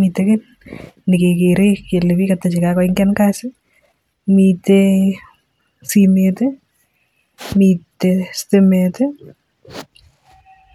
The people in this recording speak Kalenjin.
mitei kiy nekekeree kele biik ata chekakoingian kasi, mitei simet, mitei stimet.